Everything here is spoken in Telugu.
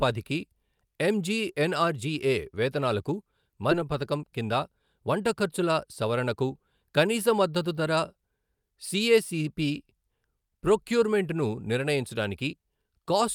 ఉపాధికి, ఎంజిఎన్ ఆర్జిఎ వేతనాలకు, భోజనపథకం కింద వంటఖర్చుల సవరణకు, కనీస మద్దతుధర సిఎసిపి, ప్రోక్యూర్మెంట్ ను నిర్ణయించడానికి, కాస్ట్